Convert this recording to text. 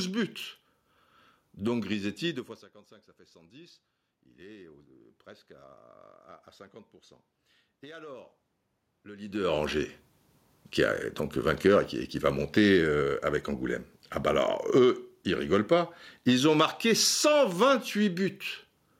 buts. Donc Grisetti, 2 fois 55, ça fait 110, il est euh, presque à, 50%. Et alors, le leader Angers, qui est donc vainqueur et qui, qui va monter euh, avec Angoulême. Ah bah alors, eux, ils rigolent pas, ils ont marqué 128 buts.